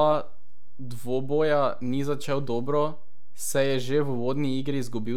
dvoboja ni začel dobro, saj je že v uvodni igri izgubil